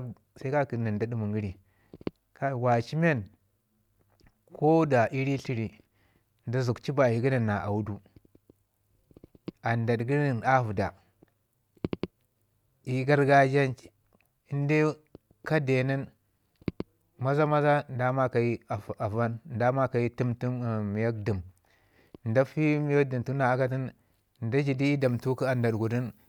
gugguye ci yanu